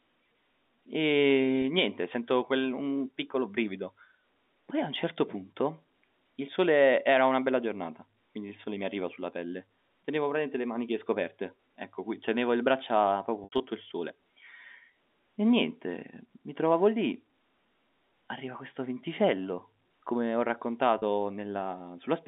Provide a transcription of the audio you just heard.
e niente, sento quel, un piccolo brivido. Poi a un certo punto il sole era una bella giornata, quindi il sole mi arriva sulla pelle. Tenevo praticamente le maniche scoperte, ecco, qui, tenevo le braccia proprio sotto il sole. E niente, mi trovavo lì arriva questo venticello, come ho raccontato nella, sulla